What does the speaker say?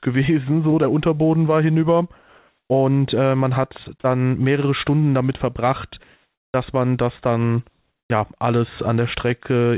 gewesen. So, der Unterboden war hinüber. Und äh, man hat dann mehrere Stunden damit verbracht, dass man das dann ja, alles an der Strecke